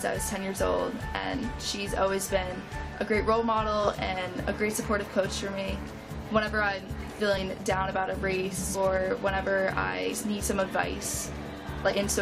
I was 10 years old and she's always been a great role model and a great supportive coach for me whenever I'm feeling down about a race or whenever I just need some advice, like in swimming